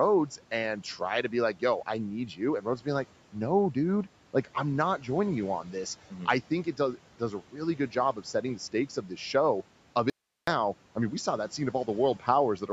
Rhodes and try to be like, yo, I need you. And Rhodes being like, no, dude, like I'm not joining you on this. Mm-hmm. I think it does does a really good job of setting the stakes of this show of it now. I mean, we saw that scene of all the world powers that